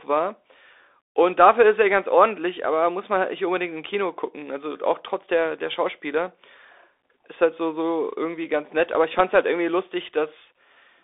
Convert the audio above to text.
war. Und dafür ist er ganz ordentlich, aber muss man halt nicht unbedingt im Kino gucken. Also auch trotz der, der Schauspieler. Ist halt so, so irgendwie ganz nett. Aber ich fand es halt irgendwie lustig, dass,